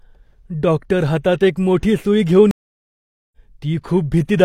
doctor हातात एक मोठी सुई घेऊन ती खूप भीतीदायक